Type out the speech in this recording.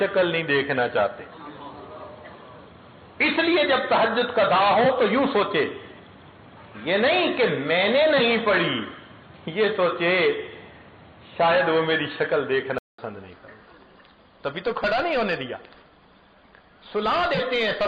शक्ल नहीं देखना चाहते इसलिए जब तहज का दा हो तो यूं सोचे ये नहीं कि मैंने नहीं पढ़ी ये सोचे शायद वो मेरी शक्ल देखना पसंद नहीं करे तभी तो खड़ा नहीं होने दिया सुला देते हैं